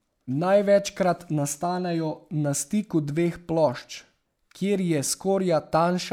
Največkrat nastanejo na stiku dveh plošč, kjer je skorja tanjša